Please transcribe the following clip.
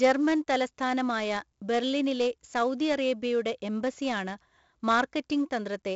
German തലസ്ഥാനമായ ബെർലിനിലെ Saudi അറേബ്യയുടെ എംബസിയാണ് മാർക്കറ്റിംഗ് തന്ത്രത്തെ